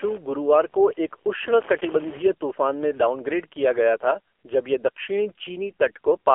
गुरुवार को एक उष्णकटिबंधीय तूफान में डाउनग्रेड किया गया था जब ये दक्षिणी चीनी तट को पार